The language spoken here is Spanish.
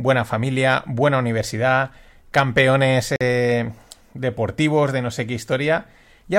buena familia, buena universidad, campeones eh, deportivos de no sé qué historia. Ya